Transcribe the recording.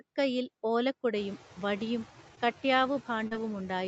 തൃക്കയ്യിൽ ഓലക്കുടയും വടിയും കട്യാവുഭാണ്ഡവുമുണ്ടായിരുന്നു